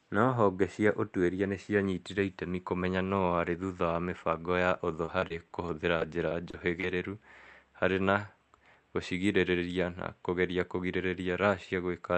No honge cia ũtũĩria nĩcianyĩtire itemi kũmenya nũũ warĩ thutha wa mĩbango ya ũthũ harĩ kũhũthĩra njĩra njũhĩgĩrĩru harĩ na gucigirĩrĩria na kugerĩa kũgirĩrĩria Russia gwĩka